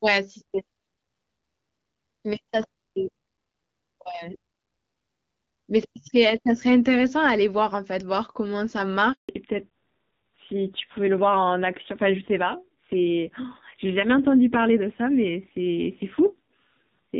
Ouais, si c'est- mais ça, c'est- ouais. Mais ça serait, ça serait intéressant à aller voir, en fait, voir comment ça marche et peut-être si tu pouvais le voir en action. Enfin, je sais pas. C'est, oh, j'ai jamais entendu parler de ça, mais c'est, c'est fou.